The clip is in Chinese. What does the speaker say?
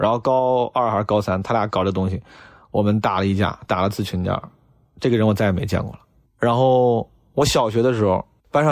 然后高二还是高三他俩搞这东西，我们打了一架，打了次群架，这个人我再也没见过了。然后我小学的时候班上